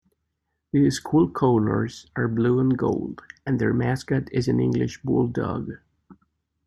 The school colors are blue and gold, and their mascot is an English bulldog.